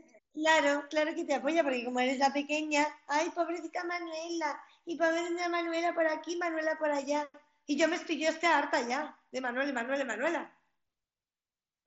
claro, claro que te apoya, porque como eres la pequeña, ay, pobrecita Manuela, y pobrecita Manuela por aquí, Manuela por allá. Y yo me estoy, yo estoy harta ya de Manuela, y Manuela, y Manuela.